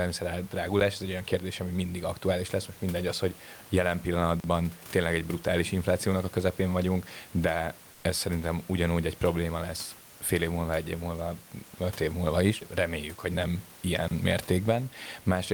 élelmiszer drágulás, ez egy olyan kérdés, ami mindig aktuális lesz, most mindegy az, hogy jelen pillanatban tényleg egy brutális inflációnak a közepén vagyunk, de ez szerintem ugyanúgy egy probléma lesz fél év múlva, egy év múlva, öt év múlva is. Reméljük, hogy nem ilyen mértékben. Másrészt